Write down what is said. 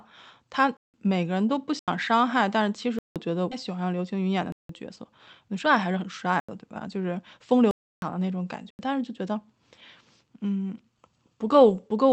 他每个人都不想伤害，但是其实觉得喜欢刘青云演的角色，帅还是很帅的，对吧？就是风流傥的那种感觉，但是就觉得，嗯，不够不